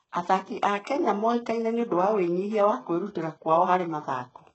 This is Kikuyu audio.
Athaki a Kenya moĩkaine nĩ ũndũ wa wĩnyihia na kwĩrutĩra kwao harĩ mathako.